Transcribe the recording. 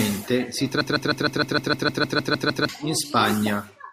si in Spagna.